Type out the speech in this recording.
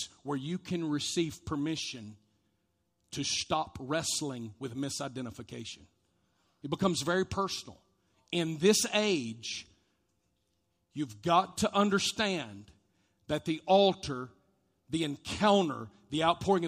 where you can receive permission to stop wrestling with misidentification. It becomes very personal. In this age, you've got to understand that the altar the encounter, the outpouring